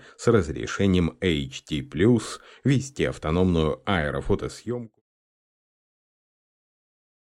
с разрешением HD+, вести автономную аэрофотосъемку, распознавать границы полета земле,